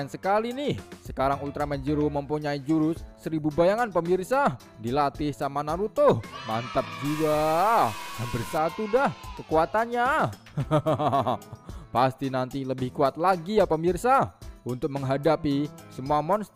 sekali nih. Sekarang Ultraman Zero mempunyai jurus seribu bayangan pemirsa. Dilatih sama Naruto. Mantap juga. Hampir satu dah kekuatannya. Pasti nanti lebih kuat lagi ya pemirsa. Untuk menghadapi semua monster.